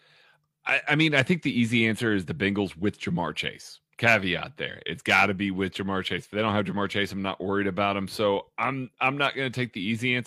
I, I mean, I think the easy answer is the Bengals with Ja'Marr Chase. Caveat there. It's got to be with Ja'Marr Chase. If they don't have Ja'Marr Chase, I'm not worried about him, So I'm I'm not going to take the easy